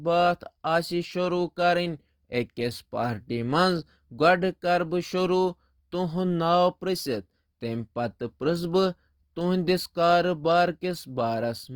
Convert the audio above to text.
کٔرِو کُنہِ پارٹی منٛز کتھ باتھ شروع۔ بہٕ پرژھٕ أمِس تٔمِس تٔمۍ سُنٛد ناو تہٕ کامہِ مُتلِق، تہٕ پتہٕ پرژھٕ أمِس